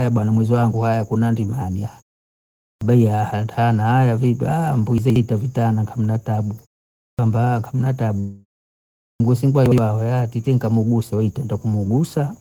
bwana mwuezi wangu aya kuna ndima aaniya, abei aha itana aya vipi mbwizi ita vitana kamna tabu, kambia kamna tabu mgosi ngwai wao, woya ntiti nkamuguse waite ndo kumugusa,